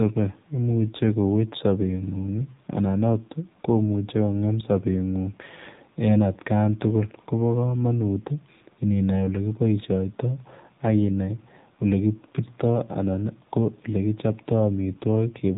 imuchei koweech sabenguung anan imuche kowech sabet nguung en at kaan tugul kobaa kamanuut ininai ole kibaishaitoi akinai elekibirtoibanan ko elekichaptai amitwagiik